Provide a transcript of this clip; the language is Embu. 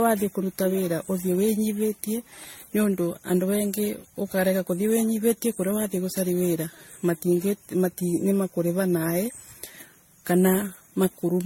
wathii kuvuta wira uthii winyiritie niundu andu engi ukarega kuthii winyiritie kuria wathii kuruta wira. matingi mati nimakurira nai kana makurume